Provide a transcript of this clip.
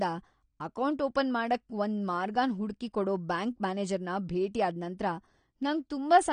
account open ಮಾಡಕ್ಕೆ ಒಂದ್ ಮಾರ್ಗನ್ ಹುಡ್ಕಿ ಕೊಡೊ ಬ್ಯಾಂಕ್ ಮ್ಯಾನೇಜರ್ನ ಭೇಟಿಯಾದ್ ನಂತ್ರ ನಂಗ್ ತುಂಬಾ